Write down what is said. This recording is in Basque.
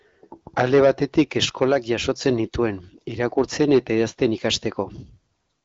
Alde batetik, eskolak jasotzen nituen, irakurtzen eta idazten ikasteko.